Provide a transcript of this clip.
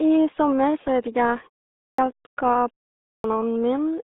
I sommer så vet ikke jeg helt hva planene mine